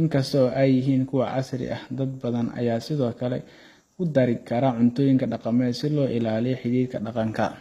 Inkasta oo ay yihiin kuwo casri ah, dad badan ayaa sidoo kale ku dara cuntooyin dhaqameed si loo ilaaliyo dhaqanka.